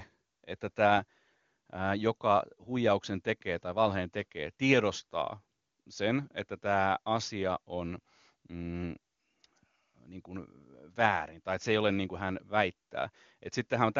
että tämä, ää, joka huijauksen tekee tai valheen tekee, tiedostaa sen, että tämä asia on mm, niin kuin väärin, tai että se ei ole niin kuin hän väittää. Et sittenhän on